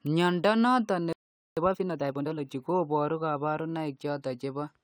Mnyondo noton nebo Phenotype Ontology koboru kabarunaik choton chebo